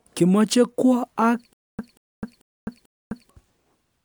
Kimoche kwo ak